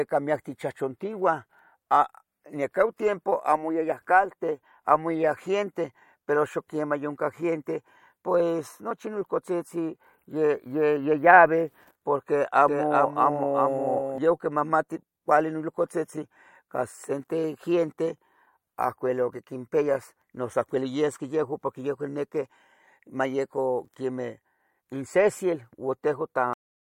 yaca miacten chachantigua, a, necah utiempo amo iyayah calte, amo iyaya giente, uxa quiemah yuncah giente, pues nochi yulcatzitzi, ye, ye yayabeh porque amo amo yehua quimahmati cuali yulcatzitzi cahsi senteh giente, acuilo quimpias nos acocuili yesqui yehua porque yehua quinequih maicu quemeh insehsiel ua tehua ta